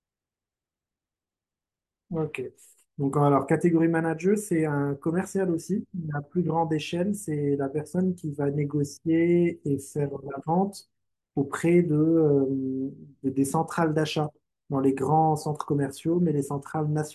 Ok. Donc, alors, catégorie manager, c'est un commercial aussi. La plus grande échelle, c'est la personne qui va négocier et faire la vente auprès de, euh, de- des centrales d'achat dans les grands centres commerciaux, mais les centrales